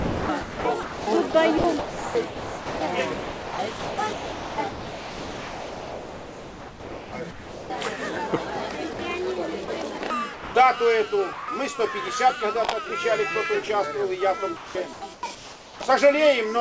вы вдвоем Дату эту мы 150 когда-то отмечали, кто-то участвовал, и я в том числе сожалеем,